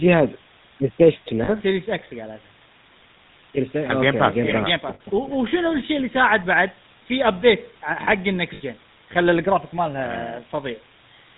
الجهاز بلاي ستيشن ها سيريس اكس قاعد العبها جيم باس وشنو الشيء اللي ساعد بعد في ابديت حق النكست جين خلى الجرافيك مالها أيوة. فظيع